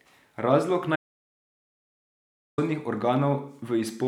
Razlog naj pravosodnih organov v izpoved